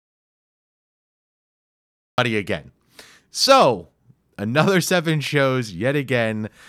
everybody again." So, another seven shows yet again